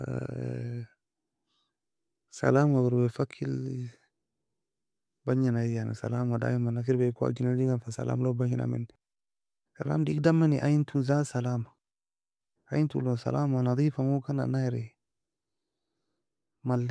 salamga werwea fackiel bagnia igi yani, salamga daymana kir weako agjenanan fa salamlog bagninami, salam diegda ameni ayie toue zat salama, ayei en toue lon salama nadifagokani nana eri mala